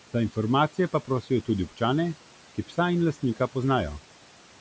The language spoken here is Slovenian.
Za informacije pa prosijo tudi občane, ki psa in lastnika poznajo.